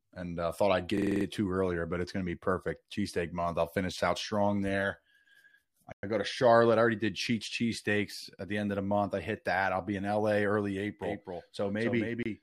and uh, thought I'd get to earlier, but it's gonna be perfect cheesesteak month. I'll finish out strong there. I go to Charlotte. I already did Cheech cheesesteaks at the end of the month. I hit that. I'll be in LA early April, so maybe